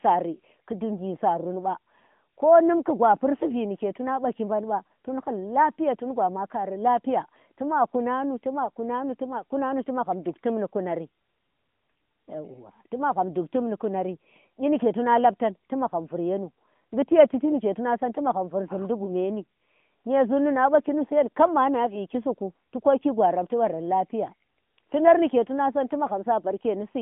jidari, ku tun ji saronu ba ko nunki gwa pursi v, ni tuna baki banba tun hul lafiya tun gwa ma karin Lafiya. Tima kuna nu, tima kuna nu ti ma kuna nu, ti magham duk ti mi ni kunari yauwa, ti magham duk timi ni kumari. kyi ndike tuna labtan ti magham vur yonu, ghiti ye chiti nike yuna san ti magahm vur zhumdi gume ye ni myezunu na baki nu siyen kab maa na viki siku tu koki gwa rafti waram lafiya. thlunar nike tum san ti mgahm sa barke nisi